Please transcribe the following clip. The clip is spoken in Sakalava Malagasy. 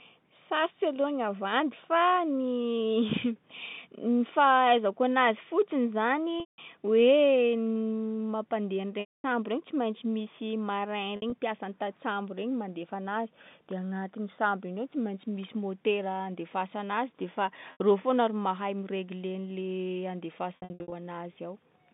Sarotsy aloha ny avandy fa ny- ny fahaizako anazy fotsiny zany hoe mampandeha an’regny sambo regny tsy maintsy misy marin regny, mpiasan’ny tantsambo regny mandefa anazy. De agnatin’ny sambo iny ao tsy maintsy misy môtera andefasa anazy de fa reo foana ro mahay miregle an’le andefasandreo anazy ao.